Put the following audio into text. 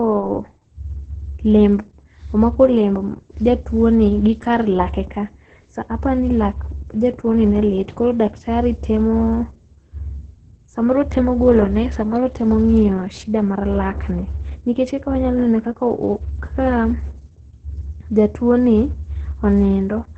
lemb omako lemb jatuo ni gi kar lake ka. Apani lak jatuo ni ne lit koro cs]daktari temo samoro temo golone samoro temo ngiyo shida mar lak ni, nikech eka wanyalo ngiyo eka kaka jatuo ni onindo,